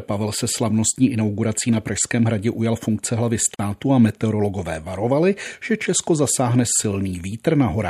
Pavel se slavnostní inaugurací na Pražském hradě ujal funkce hlavy státu a meteorologové varovali, že Česko zasáhne silný vítr na horách